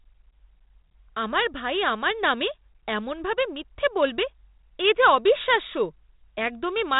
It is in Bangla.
আমার ভাই আমার নামে এমনভাবে মিথ্যে বলবে, এ যে অবিশ্বাস্য। একদমই